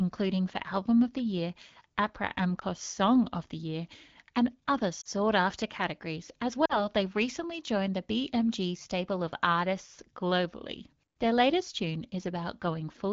including for Album of the Year, APRA AMCOS Song of the Year, and other sought after categories. As well, they recently joined the BMG stable of artists globally. Their latest tune is about going full